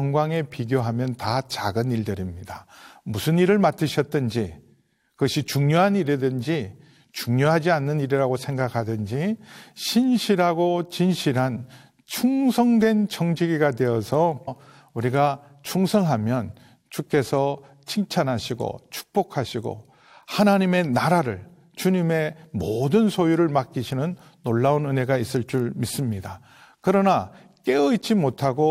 영광에 비교하면 다 작은 일들입니다. 무슨 일을 맡으셨든지 그것이 중요한 일이든지 중요하지 않는 일이라고 생각하든지 신실하고 진실한 충성된 정직이가 되어서 우리가 충성하면 주께서 칭찬하시고 축복하시고 하나님의 나라를 주님의 모든 소유를 맡기시는 놀라운 은혜가 있을 줄 믿습니다. 그러나 깨어 있지 못하고